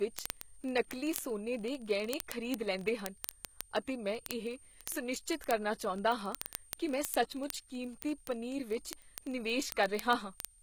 ਵਿੱਚ ਨਕਲੀ ਸੋਨੇ ਦੇ ਗਹਿਣੇ ਖ਼ਰੀਦ ਲੈਂਦੇ ਹਨ, ਅਤੇ ਮੈਂ ਇਹ ਸੁਨਿਸ਼ਚਿਤ ਕਰਨਾ ਚਾਹੁੰਦਾ ਹਾਂ ਕੀ ਮੈਂ ਸੱਚਮੁੱਚ ਕੀਮਤੀ ਪਨੀਰ ਵਿੱਚ ਨਿਵੇਸ਼ ਕਰ ਰਿਹਾ ਹਾਂ।